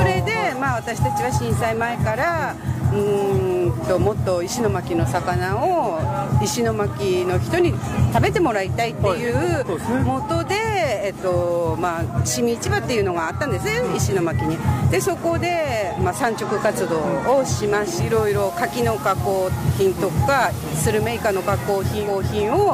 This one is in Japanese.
れでまあ私たちは震災前からっと、もっと石巻の魚を石巻の人に食べてもらいたいっていうもとで、えっとまあ、市民市場っていうのがあったんですね石巻にでそこで、まあ、産直活動をしましていろいろ柿の加工品とかスルメイカの加工品を、